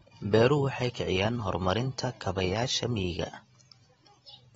Beeruhu waxay kiciyaan horumarinta kaabayaasha miyiga.